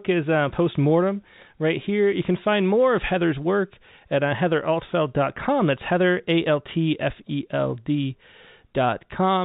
is uh, Postmortem right here. You can find more of Heather's work at uh, heatheraltfeld.com. That's Heather, dot com,